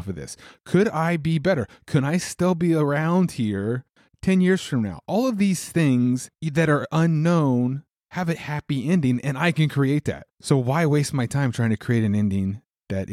of this? Could I be better? Could I still be around here ten years from now? All of these things that are unknown have a happy ending, and I can create that. So why waste my time trying to create an ending that